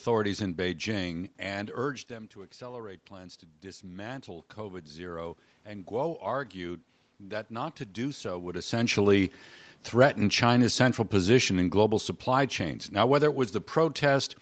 authorities in Beijing and urged them to accelerate plans to dismantle COVID zero. And Gou argued that not to do so would essentially threaten China's central position in global supply chains. Now, whether it was the protest